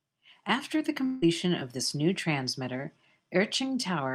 After the completion of this new transmitter, Erching tower